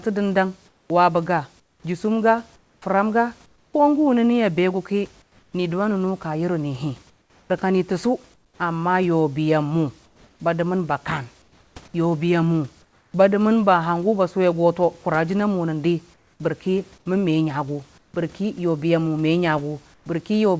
dəndang wabe ga jʊsʊm ga fəram ga ko gən wʊnə ni a be gʊ ki Nidʊwa nənnu ka yəre nini rə kani təsu amma yobiyamʊ ba dəmən ba kaan yobiyamu ba dəmən ba sʊwego kura jənyamʊ nandi bərki mən me ngagʊ bərki